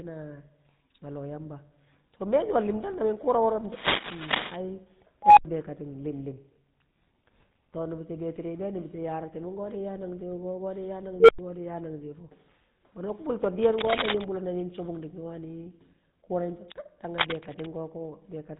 nye na yamba to me nyo̱ li̱mdal le be̱kating kodu she̱ lim lim. To ni̱bi̱ beto to ka di we din ya a nangji wuko din ya a nangji a nangji ya a nangji fu, fo̱no̱ bulto di̱ye̱n ko̱ na nying chubung di nyi̱ wani̱ ku̱ra so dan a bekating ko ko